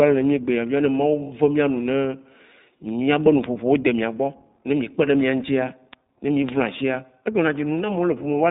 va le ne mì egbea via, ne Mawu ve mīa nu be, mìabe nuƒoƒowo de mìagbɔ, ne mì kpeɖe mìa ŋuti, ne mì vlu asia, edzɔna dzi num ne amewo le ʋu me va